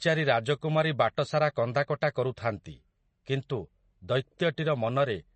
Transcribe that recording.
ବିଚାରି ରାଜକୁମାରୀ ବାଟସାରା କନ୍ଦାକଟା କରୁଥାନ୍ତି, କିନ୍ତୁ, ଦୈତ୍ୟଟିର ମନରେ,